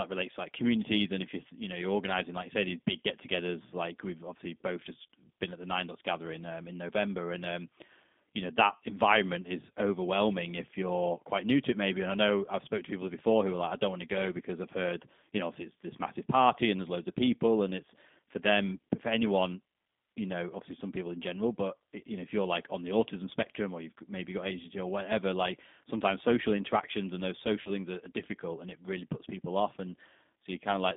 that relates to like communities and if you you know you're organizing like say these big get-togethers like we've obviously both just been at the NineDots gathering um, in november and um, you know that environment is overwhelming if you're quite new to it maybe and i know i've spoke to people before who are like i don't want to go because i've heard you know it's this massive party and there's loads of people and it's for them for anyone you know obviously some people in general but you know if you're like on the autism spectrum or you've maybe got ADHD or whatever like sometimes social interactions and those social things are, are difficult and it really puts people off and so you kind of like